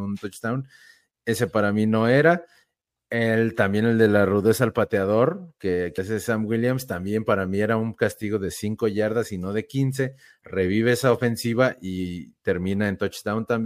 un touchdown. Ese para mí no era. El, también el de la rudeza al pateador, que, hace Sam Williams, también para mí era un castigo de 5 yardas y no de 15. Revive esa ofensiva y termina en touchdown